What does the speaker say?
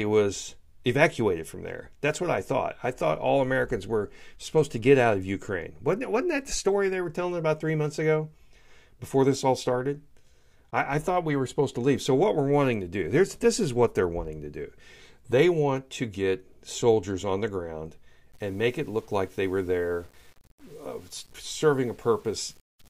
was evacuated from there. That's what I thought. I thought all Americans were supposed to get out of Ukraine. Wasn't, wasn't that the story they were telling about three months ago before this all started? I, I thought we were supposed to leave. So, what we're wanting to do, this is what they're wanting to do. They want to get soldiers on the ground and make it look like they were there uh, serving a purpose